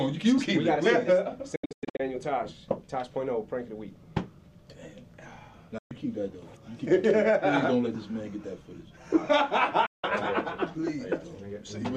going? You keep, keep we gotta send this, send this to Daniel Tosh. Tosh.0, Prank of the Week. Now keep that though. You keep that. Please don't let this man get that footage. Please. So you